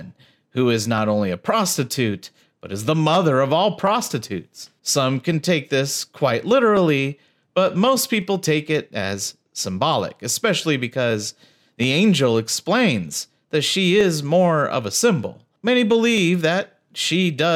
who is not only a prostitute, but is the mother of all prostitutes. Some can take this quite literally, but most people take it as symbolic, especially because the angel explains that she is more of a symbol. Many believe that she does